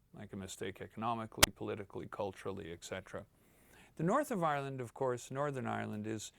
like a mistake economically, politically, culturally, etc. The north of Ireland, of course, Northern Ireland is